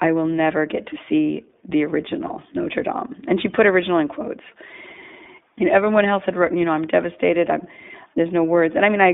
I will never get to see the original Notre Dame. And she put original in quotes. You know, everyone else had written, you know, I'm devastated. I'm there's no words. And I mean, I